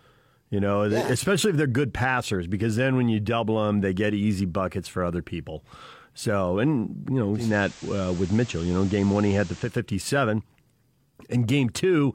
You know, yeah. especially if they're good passers, because then when you double them, they get easy buckets for other people. So, and you know, we've seen that uh, with Mitchell. You know, game one he had the fifty-seven. and game two,